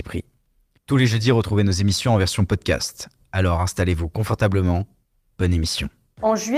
pris. Tous les jeudis, retrouvez nos émissions en version podcast. Alors installez-vous confortablement. Bonne émission. En juillet